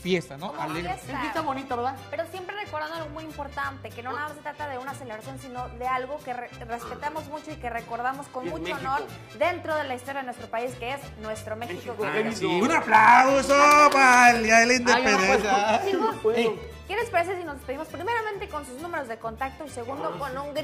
fiesta, ¿no? Como Alegre. Fiesta. Es ¿verdad? Pero siempre recordando algo muy importante, que no nada más se trata de una celebración, sino de algo que respetamos mucho y que recordamos con mucho honor dentro de la historia de nuestro país, que es nuestro México. Ah, Un aplauso para el Día de la Independencia. Quieres ¿Qué les parece si nos despedimos primeramente con sus números de contacto y segundo ah, con un